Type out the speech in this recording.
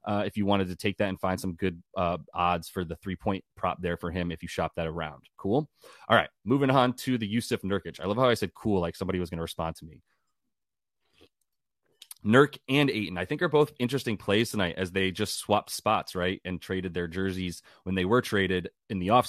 Uh, if you wanted to take that and find some good uh, odds for the three point prop there for him, if you shop that around. Cool. All right. Moving on to the Yusuf Nurkic. I love how I said cool, like somebody was going to respond to me. Nurk and Ayton, I think, are both interesting plays tonight as they just swapped spots, right? And traded their jerseys when they were traded in the